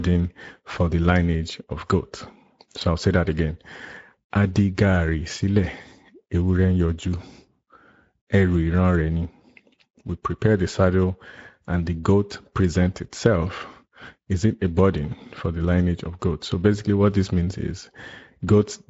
burden for the lineage of goat? So I'll say that again. Adigari sile ewuren yoju eru iran reni. We prepare the saddle and the goat presents itself. Is it a burden for the lineage of goats? So basically what this means is goats